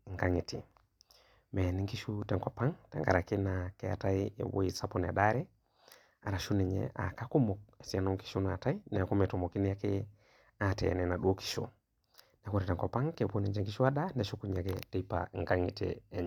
nkangitie. Meeni nkishu tenkop ang tenkaraki naa keetae ewueji sapuk nedaare arashu ninye aa kakumok esiana oonkishu naatae niaku metumokini ake ateen inaduoo kishu. Ore tenkop ang , kepuo ninche nkishu adaa nepuo ninche nkangitie